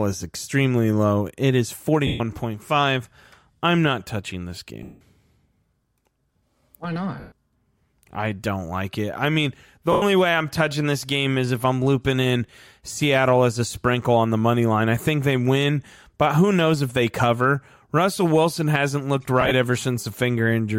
is extremely low. It is 41.5. I'm not touching this game. Why not? I don't like it. I mean, the only way I'm touching this game is if I'm looping in Seattle as a sprinkle on the money line. I think they win, but who knows if they cover Russell Wilson hasn't looked right ever since the finger injury.